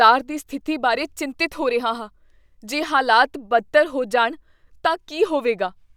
ਦੀ ਸਥਿਤੀ ਬਾਰੇ ਚਿੰਤਤ ਹੋ ਰਿਹਾ ਹਾਂ। ਜੇ ਹਾਲਾਤ ਬਦਤਰ ਹੋ ਜਾਣ ਤਾਂ ਕੀ ਹੋਵੇਗਾ?